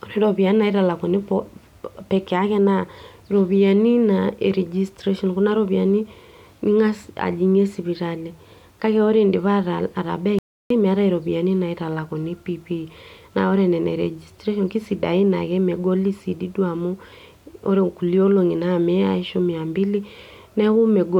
ore iropiyiani naitalakuni pekeyake naa iropiyiani naa e registration kuna ropiyiani ning'as ajing'ie sipitali kake ore indipa atabaa meetae iropiyiani naitalakuni piipi naaore nena e registration kisidain ake megoli sii dii duo amu ore inkulie olong'i naa miya ashu miya mbili neeku megoli.